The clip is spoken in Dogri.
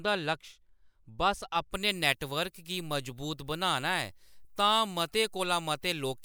लक्श बस्स अपने नेटवर्क गी मजबूत बनाना ऐ, तां मते कोला मते लोकें